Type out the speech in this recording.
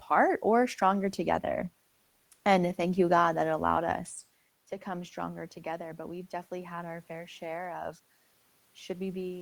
apart or stronger together. And thank you, God, that allowed us to come stronger together. But we've definitely had our fair share of should we be